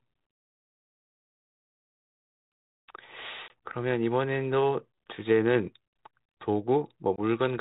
그러면 이번에도 주제는 도구, 뭐 물건